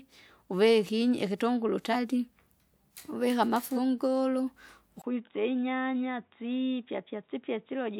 uvike inye- ikitunguru tayari, uvika amafuta ikitunguru, ukwitsa inyanya siipya pyasipye silojike